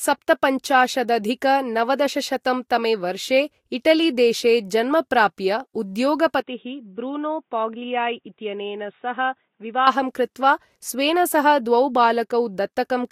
सप्तपञ्चाशदधिक नवदशशतं तमे वर्षे इटलीदेशे जन्म प्राप्य उद्योगपतिः ब्रूनो पाग्लियाई इत्यनेन सह विवाहं कृत्वा स्वेन सह द्वौ बालकौ दत्तकं